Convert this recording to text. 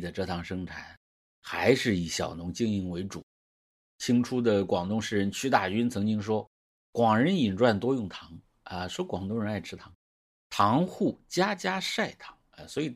的蔗糖生产还是以小农经营为主。清初的广东诗人屈大均曾经说：“广人饮馔多用糖啊，说广东人爱吃糖，糖户家家晒糖啊，所以